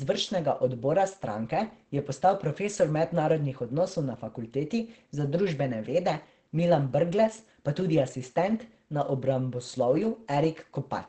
izvršnega odbora stranke je postal profesor mednarodnih odnosov na Fakulteti za družbene vede Milan Brglez, pa tudi asistent na obramboslovju Erik Kopač.